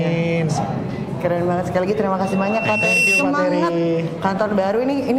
Amin. Keren banget sekali lagi terima kasih banyak Kak Terry You, Semangat kantor baru ini ini